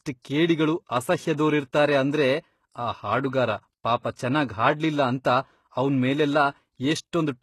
ಕೇಡಿಗಳು, ಅಸಹ್ಯದೋರಿರ್ತಾರೆ ಅಂದ್ರೆ ಆ ಹಾಡುಗಾರ ಪಾಪ ಚೆನ್ನಾಗ್ ಹಾಡ್ಲಿಲ್ಲ ಅಂತ ಅವ್ನ್ ಮೇಲೆಲ್ಲ ಎಷ್ಟೊಂದ್